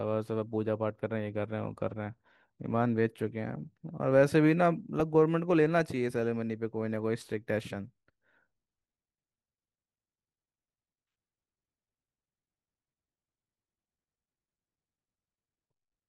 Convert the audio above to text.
बस अब पूजा पाठ कर रहे हैं ये कर रहे हैं वो कर रहे हैं ईमान बेच चुके हैं और वैसे भी ना मतलब गवर्नमेंट को लेना चाहिए सेरेमनी पे कोई ना कोई स्ट्रिक्ट एक्शन